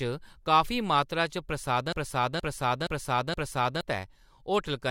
च काफी मात्तरा च प्रसाधन आस्तै होटलै